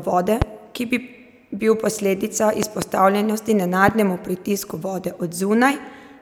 vode, ki bi bil posledica izpostavljenosti nenadnemu pritisku vode od zunaj,